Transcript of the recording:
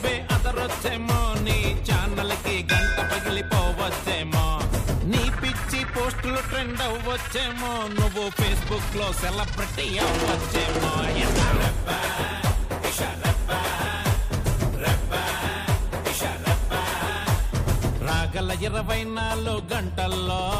అదరొచ్చేమో నీ ఛానల్కి గంట పగిలిపోవచ్చేమో నీ పిచ్చి పోస్టులు ట్రెండ్ అవ్వచ్చేమో నువ్వు ఫేస్బుక్ లో సెలబ్రిటీ అవ్వచ్చేమో రాగల ఇరవై నాలుగు గంటల్లో